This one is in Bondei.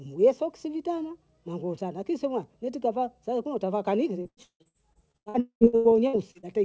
umulie soksi vitana na nguo sana lakini so ng'wa eti kavaa eti kavaa sare kuntavaa kamili nzo ta shule kwani nkiwa nguo narusidate